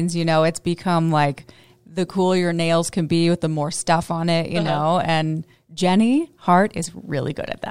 you know, it's become like the cooler your nails can be with the more stuff on it, you uh-huh. know, and Jenny Hart is really good at